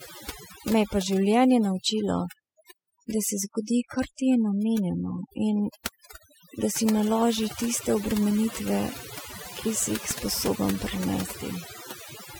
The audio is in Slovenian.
Me pa je življenje naučilo, da se zgodi, kar ti je namenjeno in, da si naloži tiste obremenitve, ki si jih sposoben prenesti.